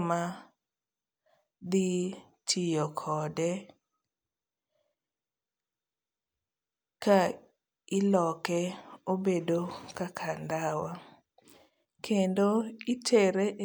ma dhi tiyo kode ka iloke obedo kaka ndawa kendo kitere